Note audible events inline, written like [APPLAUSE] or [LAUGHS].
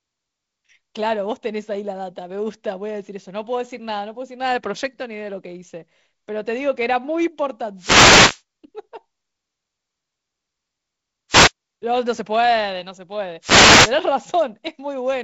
Claro, vos tenés ahí la data, me gusta, voy a decir eso. No puedo decir nada, no puedo decir nada del proyecto ni de lo que hice, pero te digo que era muy importante. No, no se puede, no se puede. Tenés razón, [LAUGHS] es muy bueno,